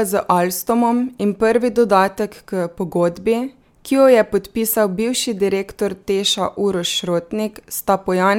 z Alstomom in prvi dodatek k pogodbi, ki ju je podpisal bivši direktor Teša Uroš Rotnik, sta po